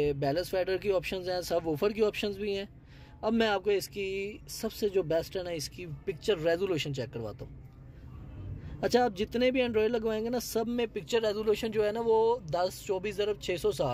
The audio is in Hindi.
बैलेंस फैटर की ऑप्शन हैं सब वूफर की ऑप्शन भी हैं अब मैं आपको इसकी सबसे जो बेस्ट है ना इसकी पिक्चर रेजोल्यूशन चेक करवाता हूँ अच्छा आप जितने भी एंड्रॉयड लगवाएंगे ना सब में पिक्चर रेजोल्यूशन जो है ना वो दस चौबीस ज़रब छः सौ साठ